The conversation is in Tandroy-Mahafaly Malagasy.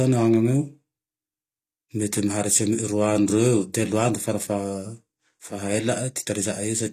zane hanine mety maharitse amy roa andro eo, telo andro fara faha elày ty itahirizaay aze